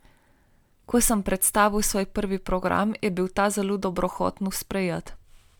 Ko sem predstavil svoj prvi program, je bil ta zelo dobrohotno sprejet.